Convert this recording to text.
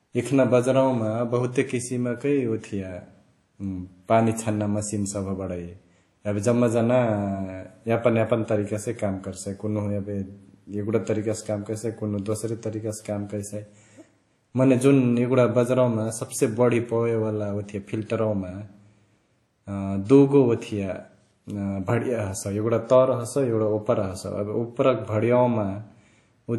एखना बजरावामा बहुते किसिमकै ओथिया पानी छान्ना मसिन सभ बडै एबे जम्मा जना यापन यापन तरिका से काम करसई, कुन्हु एबे एगुडा तरिका से काम करसई कुन्हु दोसरे तरिका से काम करसई । मने जुन एगुडा बजरावामा सब्से बढी पोवावे वाला ओथिया फिल्टरवामा अ दुगो ओथिया भडिया हसौ । एगुडा तर हसौ ,एगुडा ओपरा हसौ एबे ओपरक भढियावामा उ